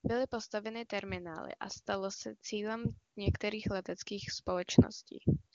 Byly postaveny terminály a stalo se cílem některých leteckých společností.